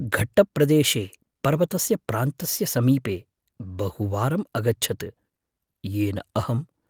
घट्टप्रदेशे पर्वतस्य प्रान्तस्य समीपे बहुवारम् अगच्छत्, येन अहम्